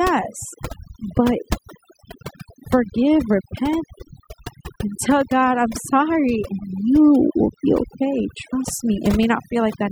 yes, but forgive, repent, and tell God, I'm sorry, and you will be okay. Trust me. It may not feel like that